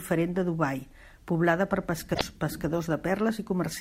diferent de Dubai, poblada per pescadors, pescadors de perles i